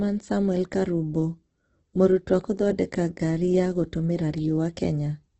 Man Samuel Karumbo:Mũrutwa kũthondeka ngari ya gũtumĩra riũa Kenya